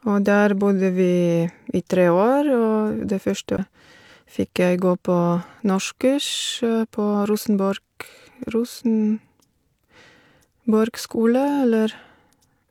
Og der bodde vi i tre år, og det første fikk jeg gå på norskkurs på Rosenborg Rosenborg skole, eller